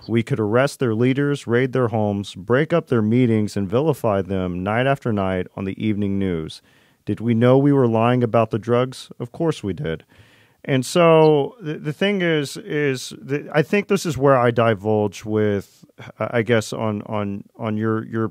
We could arrest their leaders, raid their homes, break up their meetings, and vilify them night after night on the evening news. Did we know we were lying about the drugs? Of course we did. And so the, the thing is, is the, I think this is where I divulge with, I guess, on on on your your